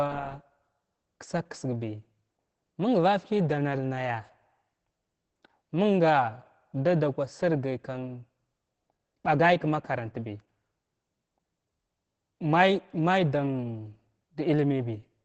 kwa ksag ksəgbi məng vavaki dand nay mənga dada kwa sirga kwan ɓagay ka makarantbi may may dən da ilmibi